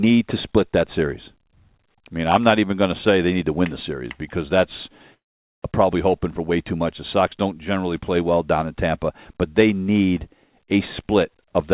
need to split that series. I mean, I'm not even going to say they need to win the series because that's probably hoping for way too much. The Sox don't generally play well down in Tampa, but they need a split of